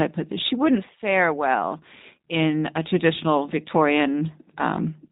I put this? She wouldn't fare well in a traditional Victorian um,